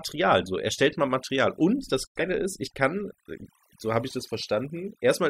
Material, so erstellt mal Material. Und das Geile ist, ich kann, so habe ich das verstanden, erstmal